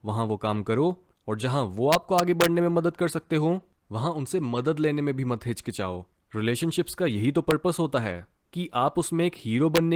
वहां वो काम करो और जहां वो आपको आगे बढ़ने में मदद कर सकते हो वहां उनसे मदद लेने में भी मत हिचकिचाओ रिलेशनशिप्स का यही तो पर्पस होता है कि आप उसमें एक हीरो बनने